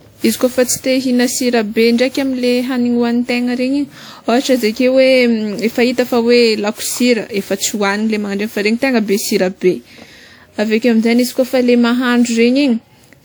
Izy kôfa tsy te ihigna sira be ndraiky amle hagniny hoagnintegna regny ôhatra izy akeo hoe efa hita fa hoe lako sira efa tsy hoagniny le magnandregny fa regny tegna be sira be, aveke aminjegny, izy kôfa le mahandro regny igny,